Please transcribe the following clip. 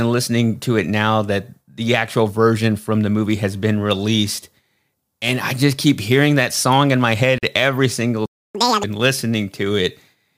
been listening to it now that the actual version from the movie has been released. And I just keep hearing that song in my head every single day. I've been listening to it.